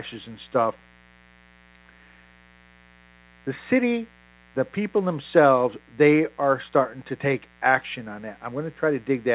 and stuff, the city the people themselves, they are starting to take action on that. I'm going to try to dig that